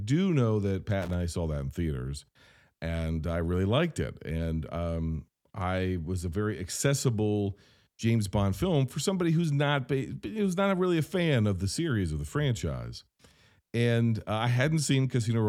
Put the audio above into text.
do know that Pat and I saw that in theaters, and I really liked it. And um, I was a very accessible James Bond film for somebody who's not who's not really a fan of the series or the franchise. And uh, I hadn't seen Casino